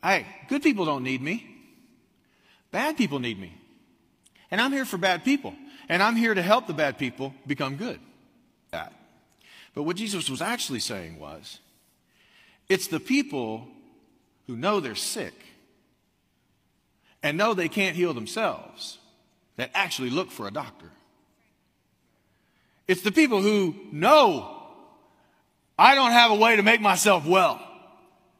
hey, good people don't need me, bad people need me. And I'm here for bad people. And I'm here to help the bad people become good. that. But what Jesus was actually saying was it's the people who know they're sick and know they can't heal themselves that actually look for a doctor. It's the people who know I don't have a way to make myself well